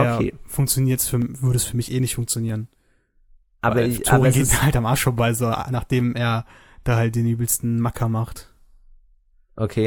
ja, okay. Funktioniert's für, würde es für mich eh nicht funktionieren. Aber Weil ich, Thorin aber geht ist, halt am Arsch vorbei, so, nachdem er da halt den übelsten Macker macht. Okay,